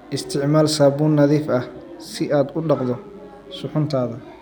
Isticmaal saabuun nadiif ah si aad u dhaqdo suxuuntaada.